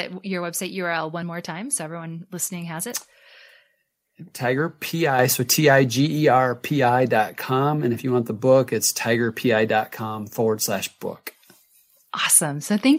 your website url one more time so everyone listening has it tiger pi so t i g e r p i dot com and if you want the book it's tigerpi dot com forward slash book Awesome. So thank